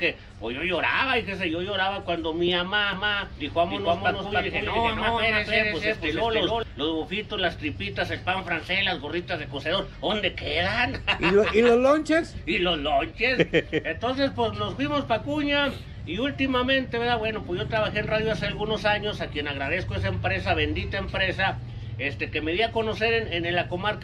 porque pues, yo lloraba y qué sé, yo lloraba cuando mi mamá dijo, vámonos para Acuña, y dije, no, mamá, espérese, pues este, los, los bufitos, las tripitas, el pan francés, las gorritas de cocedor, ¿dónde quedan? ¿Y, los lonches? y los lonches. Entonces, pues nos fuimos para Acuña. Y últimamente, ¿verdad? Bueno, pues yo trabajé en radio hace algunos años, a quien agradezco esa empresa, bendita empresa, este, que me di a conocer en, la comarca